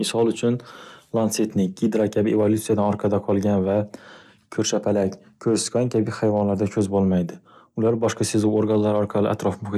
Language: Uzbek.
misol uchun, lansetnik, gidra kabi evolyutsiyadan orqada qolgan va ko'rshapalak, ko'rsichqon kabi hayvonlarda ko'z bo'lmaydi, ular boshqa sezuv organlar orqali atrof